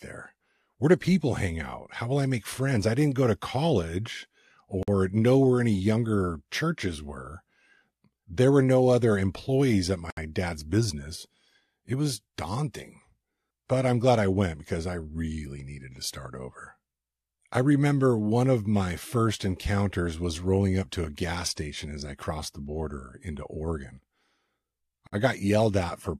there? where do people hang out? How will I make friends? I didn't go to college or know where any younger churches were. There were no other employees at my dad's business. It was daunting, but I'm glad I went because I really needed to start over. I remember one of my first encounters was rolling up to a gas station as I crossed the border into Oregon. I got yelled at for